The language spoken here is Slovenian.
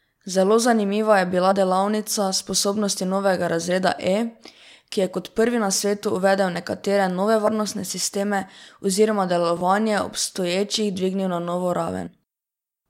Zelo zanimiva je bila delavnica sposobnosti novega razreda E, ki je kot prvi na svetu uvedel nekatere nove varnostne sisteme oziroma delovanje obstoječih dvignil na novo raven.